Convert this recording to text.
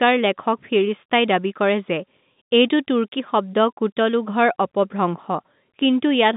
লেখক ফিৰিস্তাই দাবী কৰে যে এইটো তুৰ্কী শব্দ কুটলুঘৰ অপভ্ৰংশ, কিন্তু ইয়াত